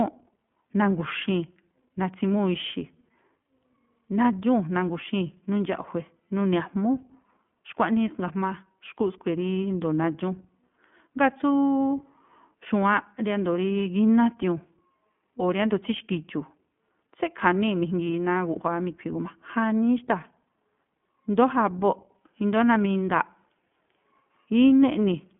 nangu̱xii̱n, natsimúu̱ ixi̱, nadxúu̱n, nangu̱xii̱n, nundxa̱ꞌjue̱, nuni̱ ajmúú, xkua̱ꞌnii isnga̱jma xkúꞌ skui̱ ríndo̱o nadxúún. Ngáa̱ tsúúú xu̱wáánꞌ riándo̱o rí gíná a̱tiu̱un, o̱ riándo̱o tsíxki̱dxu̱u̱, tséꞌkha̱níi̱ mijngii náa̱ guꞌjuáá mi̱khui̱ guma, janíí xtáa̱, i̱ndóó jabóo̱ꞌ, i̱ndóó namindaa̱ꞌ, gíná eꞌnii̱.